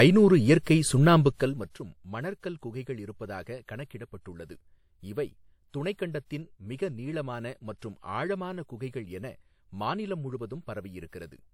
ஐநூறு இயற்கை சுண்ணாம்புக்கல் மற்றும் மணற்கல் குகைகள் இருப்பதாக கணக்கிடப்பட்டுள்ளது இவை துணைக் கண்டத்தின் மிக நீளமான மற்றும் ஆழமான குகைகள் என மாநிலம் முழுவதும் பரவியிருக்கிறது.